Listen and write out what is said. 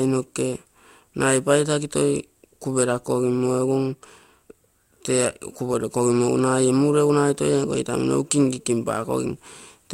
noke, nagai ee paitaginke toi kuperakogimo, egu eemm kuporekogimo egu nagai ee mureugu toi ee itammo kinkikim pakogim.